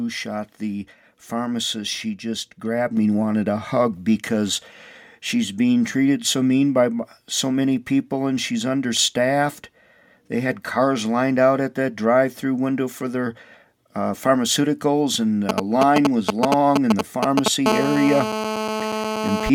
shot. The pharmacist, she just grabbed me and wanted a hug because she's being treated so mean by so many people and she's understaffed. They had cars lined out at that drive through window for their uh, pharmaceuticals, and the line was long in the pharmacy area, and